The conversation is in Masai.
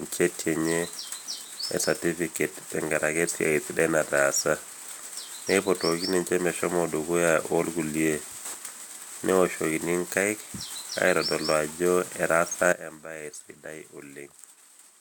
encheti enye e satifiket tengaraki esiai sidai nataasa. Neeipotoki ninche meshomo dukuya oolkulie, neoshokini nkaik aitodolu ajo etaasa embae sidai oleng'.